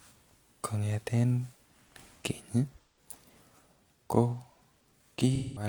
Kongeten kenyi ko kikowalak